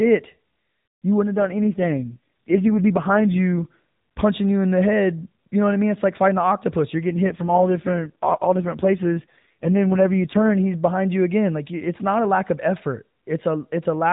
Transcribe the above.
shit. You wouldn't have done anything. Izzy would be behind you, punching you in the head. You know what I mean? It's like fighting an octopus. You're getting hit from all different all, different places, and then whenever you turn, he's behind you again. Like it's not a lack of effort. It's a it's a lack